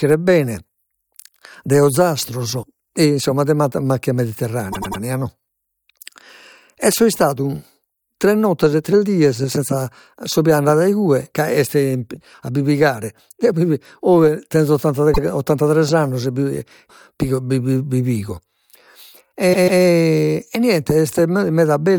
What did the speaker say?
bene, de ozastros, e insomma de ma- macchia mediterranea no, e so istadu tres nottes e tres dies senza andare a igue, ca est a bi pigare, eo oe tenzo ott- ottantatres annos e pigo bi bi pigo, e niente, est meda bellu